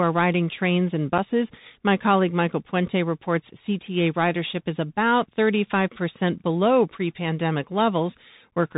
are riding trains and buses. My colleague Michael Puente reports CTA ridership is about 35% below pre pandemic levels. Workers